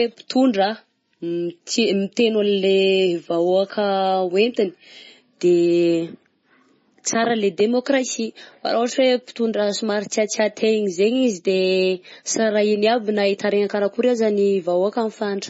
mpitondra mitegno anle vahoaka entiny de sara le demôkrasy fa raha ohatra hoe mpitondra somary tià tià tegny zegny izy, de sy rarahiny avy na itaraina karakory aza ny vahoaka amin'ny fahantragna